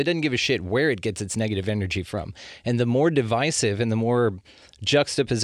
It doesn't give a shit where it gets its negative energy from. And the more divisive and the more juxtaposition